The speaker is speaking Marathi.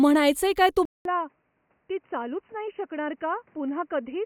म्हणायचंय काय तुम्हाला? ती चालूच नाही शकणार का पुन्हा कधीच?